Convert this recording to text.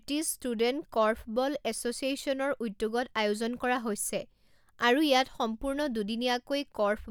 British student korfball এছ'চিয়েশ্যনৰ উদ্যোগত আয়োজন কৰা হৈছে আৰু ইয়াত সম্পূৰ্ণ দুদিনীয়াকৈ কৰ্ফবল